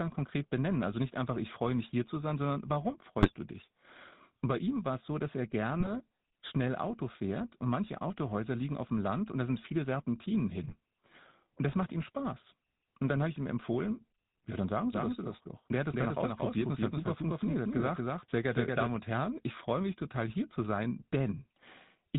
dann konkret benennen. Also nicht einfach, ich freue mich hier zu sein, sondern warum freust du dich? Und bei ihm war es so, dass er gerne schnell Auto fährt und manche Autohäuser liegen auf dem Land und da sind viele Serpentinen hin. Und das macht ihm Spaß. Und dann habe ich ihm empfohlen, ja, dann sagen Sie das doch. Und er hat es dann auch ausprobiert und es hat super funktioniert. Er hat gesagt, sehr geehrte Damen und Herren, ich freue mich total hier zu sein, denn